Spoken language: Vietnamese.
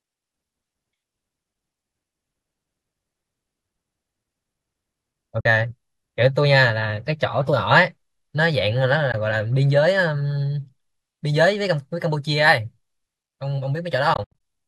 Ok kiểu tôi nha là cái chỗ tôi ở ấy nó dạng là nó là gọi là biên giới um, biên giới với, Cam- với Campuchia ấy ông ông biết mấy chỗ đó không?